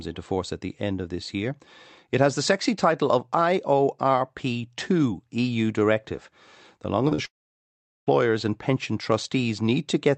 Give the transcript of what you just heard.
into force at the end of this year. It has the sexy title of IORP2 EU Directive. The long and the short employers and pension trustees need to get